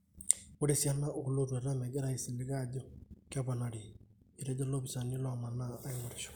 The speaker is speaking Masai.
Ore esiana olotwata megirae aisilig ajo keponari ,etejo lopisani lomanaa aingorisho.